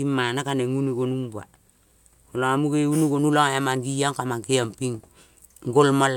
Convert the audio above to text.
ngi mana ka neng ungi gonuima. Kolo mungi gonu ea mang ngiong kamang kengiong ping ngol mong